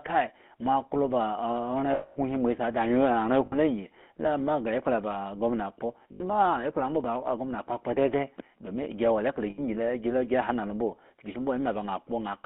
kai mo klo ba oren akun mosi di anyen aren a ngi la amma ga ekplo ba gomna akpo ekpla gomna kpo akpo dai dai doniin gi wo la ekpla kying ba lagi hama mboo chuku shi ekpla ga kpo aka